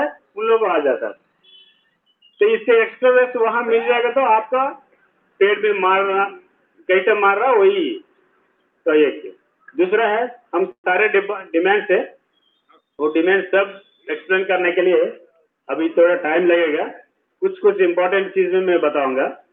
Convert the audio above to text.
है उन लोग आ जाता है तो इससे एक्स्ट्रा वेस्ट वहां मिल जाएगा तो आपका पेड़ पे रहा कैसे मार रहा वही तो एक दूसरा है हम सारे डिमांड है वो डिमांड सब एक्सप्लेन करने के लिए अभी थोड़ा टाइम लगेगा कुछ कुछ इम्पोर्टेंट चीजें मैं बताऊंगा